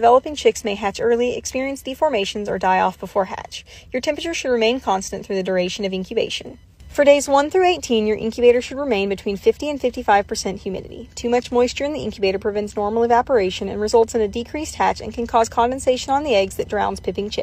developing chicks may hatch early, experience deformations, or die off before hatch. Your temperature should remain constant through the duration of incubation. For days 1 through 18, your incubator should remain between 50 and 55% humidity. Too much moisture in the incubator prevents normal evaporation and results in a decreased hatch and can cause condensation on the eggs that drowns pipping